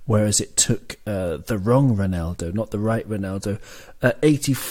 whereas it took uh, the wrong Ronaldo, not the right Ronaldo, uh, 84,